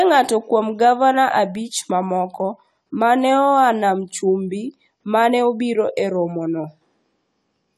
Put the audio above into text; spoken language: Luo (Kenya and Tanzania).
ng�ato kuom gavana abich mamoko ma ne oa Nam Chumbi ma ne obiro e romono.